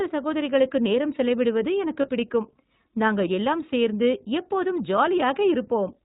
சகோதரிகளோடு நேரம் செலவிடுவது எனக்குப் பிடிக்கும். நாங்கள் எல்லாம் சேர்ந்து எப்போதும் ஜாலியாக இருப்போம்.